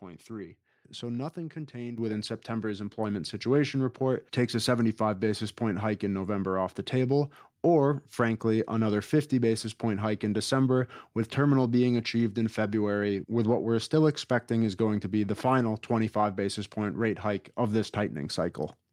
62.3. So nothing contained within September's employment situation report takes a 75 basis point hike in November off the table or, frankly, another 50 basis point hike in December, with terminal being achieved in February, with what we're still expecting is going to be the final 25 basis point rate hike of this tightening cycle.